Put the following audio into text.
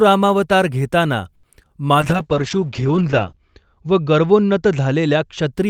परशुरामावतार घेताना माझा परशू घेऊन जा व गर्वोन्नत झालेल्या